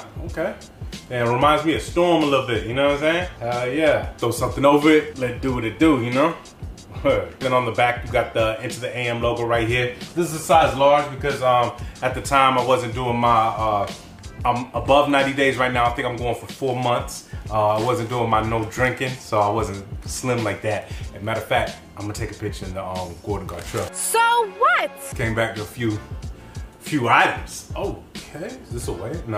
okay. And it reminds me of Storm a little bit, you know what I'm saying? Hell uh, yeah. Throw something over it, let it do what it do, you know? then on the back, you got the Into the AM logo right here. This is a size large because um, at the time I wasn't doing my, uh, I'm above 90 days right now. I think I'm going for four months. Uh, I wasn't doing my no drinking, so I wasn't slim like that. As matter of fact, I'm gonna take a picture in the um, Gordon Gartrell. So what? Came back to a few, few items. okay, is this a way? No,